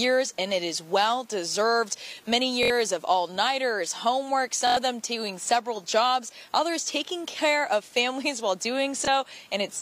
years, and it is well deserved. Many years of all nighters, homework, some of them doing several jobs, others taking care of families while doing so, and it's